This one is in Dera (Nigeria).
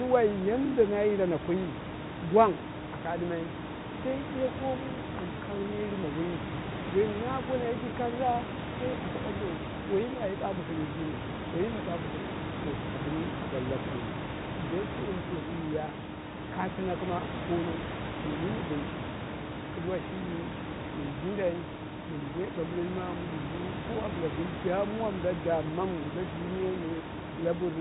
wai yanda na yirana koiyi gwang aka almai, dai ɓiye koomu amu kang ner ma woiyi bom na bona yiki kalla kai aka ɓallo woiyi me ɓa boka yu kime woiyi me ɓa boka ya kime ka ali a gani la kumono dai por puroguru ya katina kɨma koono ana niime boiyi shimi, kɨduwa shimi min jindai gɨn moiɓamɓiren mamu gɨn mɨni koma bɨla bɨni damuwa mɨ la dammamu la duniyai me la borno